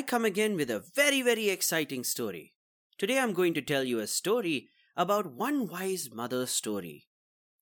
come again with a very, very exciting story. Today I'm going to tell you a story about one wise mother's story.